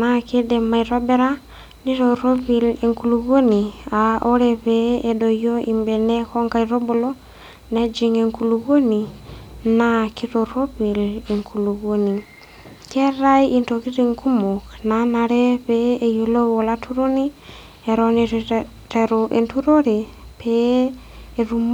na kidim aitobira nitoropil enkulukuoni a ore pedoyu mbenek nejing enkulukuoni na kitoropil enkulukuoni keetai ntokitin kumok nayie neyiolo olaturoni eton itu iteru enturore peetumoki